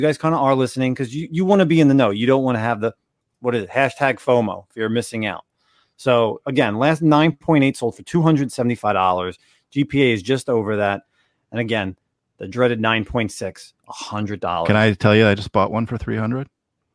guys kind of are listening because you, you want to be in the know you don't want to have the what is it hashtag fomo if you're missing out so again last 9.8 sold for $275 gpa is just over that and again the dreaded 9.6 $100 can i tell you i just bought one for 300